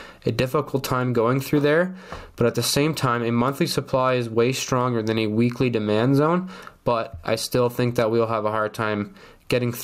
a difficult time going through there. But at the same time, a monthly supply is way stronger than a weekly demand zone. But I still think that we'll have a hard time getting